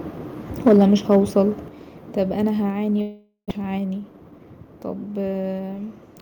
ولا مش هوصل طب انا هعاني مش هعاني طب